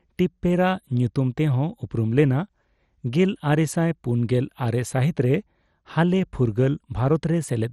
ᱴᱤᱯᱯᱮᱨᱟ ᱧᱩᱛᱩᱢ ᱛᱮᱦᱚᱸ ᱩᱯᱨᱩᱢ ᱞᱮᱱᱟ, ᱜᱮᱞ ᱟᱨᱮᱥᱟᱭ ᱯᱩᱱᱜᱮᱞ ᱟᱨᱮ ᱥᱟᱹᱦᱤᱛ ᱨᱮ ᱦᱟᱞᱮ ᱯᱷᱩᱨᱜᱟᱹᱞ ᱵᱷᱟᱨᱚᱛᱨᱮᱭ ᱥᱮᱞᱮᱫ